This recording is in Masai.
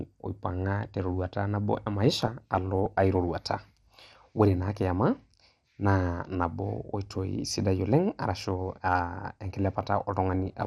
oipang'a teroruata nabo emaisha alo ae roruata. ore naa kiama naa, nabo oitoi sidai oleng' arashu aa enkilepata oltung'ani